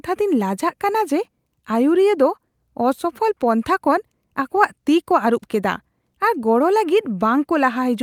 ᱠᱟᱛᱷᱟ ᱛᱤᱧ ᱞᱟᱡᱟᱜ ᱠᱟᱱᱟ ᱡᱮ ᱟᱹᱭᱩᱨᱤᱭᱟᱹ ᱫᱚ ᱚᱥᱚᱯᱷᱚᱞ ᱯᱚᱱᱛᱷᱟ ᱠᱷᱚᱱ ᱟᱠᱚᱣᱟᱜ ᱛᱤ ᱠᱚ ᱟᱹᱨᱩᱵ ᱠᱮᱫᱟ ᱟᱨ ᱜᱚᱲᱚ ᱞᱟᱹᱜᱤᱫ ᱵᱟᱝᱠᱚ ᱞᱟᱦᱟ ᱦᱤᱡᱩᱜ